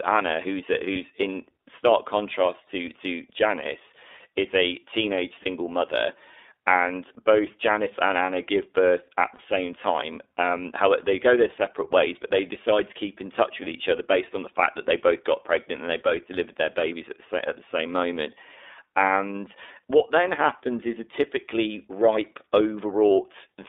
Anna, who's a, who's in stark contrast to to Janice, is a teenage single mother and both Janice and Anna give birth at the same time. Um, how they go their separate ways, but they decide to keep in touch with each other based on the fact that they both got pregnant and they both delivered their babies at the, sa- at the same moment. And what then happens is a typically ripe, overwrought,